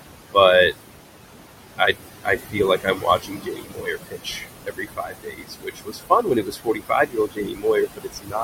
but I I feel like I'm watching Jamie Moyer pitch every five days, which was fun when it was 45 year old Jamie Moyer, but it's not